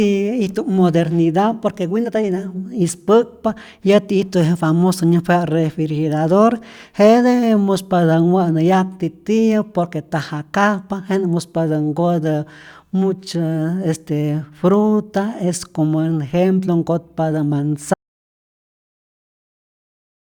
ijtu'p modernida por que wina' nta'ijna ispäkpa, yäti ijtu je famoso nyäjayajpapä refrigerador, jete muspatä wä'nä yakti tiyä por que ta jakajpa, jenä muspatä nkotä mucho este fruta, es como ejemplo nkotpatä manzana,